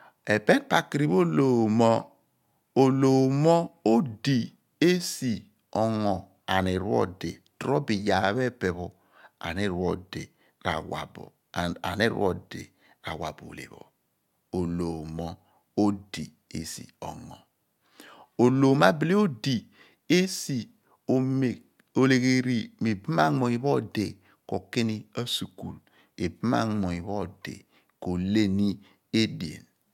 Epe apakiri pho olom mo ohlom mo odi esi ongo ghan anir pho odi tor obo iyaar pho epe pho anir pho odi r'awa bo and anir pho odi r'awa bo ohle pho olhom odi esi ongo olhom bile odi esi olegheri mo ibaman muny pho abidi kokini askul ibamanmuny pho odi k'ole ni edien